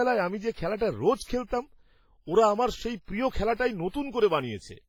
আমি যে খেলাটা রোজ খেলতাম, ওরা আমার সেই প্রিয় খেলাটাই নতুন করে বানিয়েছে!